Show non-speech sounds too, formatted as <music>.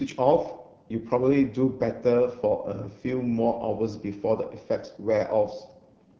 switch off you probably do better for a few more hours before the effects wear <unintelligible>